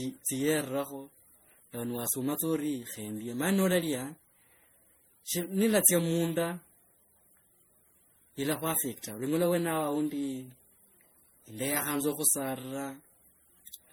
nilatsya munda ilakhwafecta olonyola wenao aundi yinda yakhanza khukhusalira